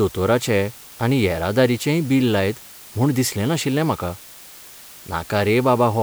दोतोराचें आनी येरादारीचेंय बिल लायत म्हूण दिसलें नाशिल्लें म्हाका, नाका रे बाबा हो